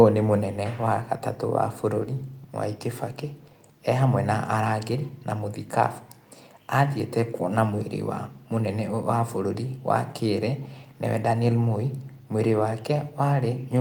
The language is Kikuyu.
Ũyũ nĩ mũnene wa gatatũ wa bũrũri Mwai Kĩbakĩ, ehamwe na arangĩri na mũthikabu. Athiĩte kũona mwĩrĩ wa mũnene wa bũrũri wa kerĩ nĩwe Daniel Moi, mwĩrĩ wake warĩ